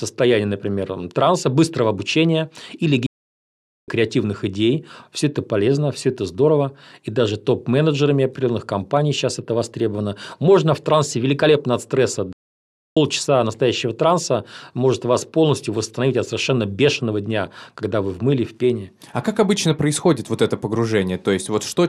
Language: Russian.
состояние например, транса, быстрого обучения или креативных идей. Все это полезно, все это здорово. И даже топ-менеджерами определенных компаний сейчас это востребовано. Можно в трансе великолепно от стресса полчаса настоящего транса может вас полностью восстановить от совершенно бешеного дня, когда вы в мыле, в пене. А как обычно происходит вот это погружение? То есть, вот что